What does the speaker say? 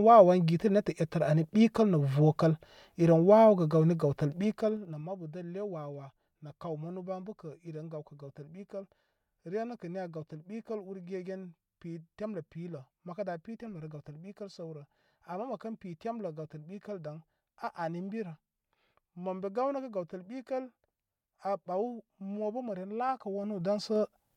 wawəwan gitəə nette ettən ari ɓikən nə vəkən iren wawəgə gawni gawtəl ɓikəl nə mabu dəlle wa wa na kaw mani ban bəka iren gawkə gawtəl ɓikəl re nəkə ni ya gawtəl ɓikəl ur gegen temlə pilu məkə da pi temlərə gawtəl ɓikəl səwrə ama makən pi temlə gawtəl ɓikəl daŋ a ani ən birə məm mi gawnə gə gawtəl ɓikəl a bəw mo ba mə re lakə wanu daŋsə